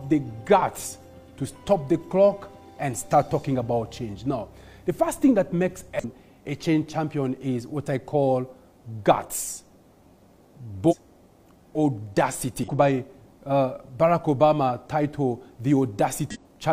the guts to stop the clock and start talking about change. Now, the first thing that makes a a change champion is what I call guts, audacity. by uh, Barack Obama titled The Audacity